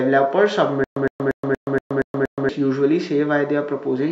developers submitting usually say why they're proposing